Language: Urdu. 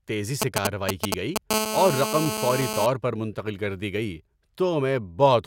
تیزی سے کارروائی کی گئی اور رقم فوری طور پر منتقل کر دی گئی تو میں بہت